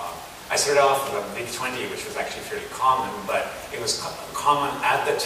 I started off with a VIC-20, which was actually fairly common, but it was co common at the